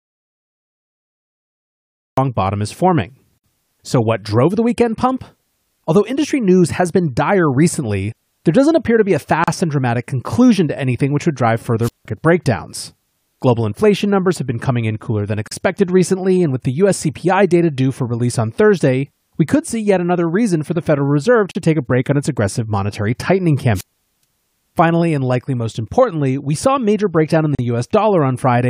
at strong bottom is forming. So, what drove the weekend pump? Although industry news has been dire recently, there doesn't appear to be a fast and dramatic conclusion to anything which would drive further market breakdowns. Global inflation numbers have been coming in cooler than expected recently, and with the US CPI data due for release on Thursday, we could see yet another reason for the Federal Reserve to take a break on its aggressive monetary tightening campaign. Finally, and likely most importantly, we saw a major breakdown in the US dollar on Friday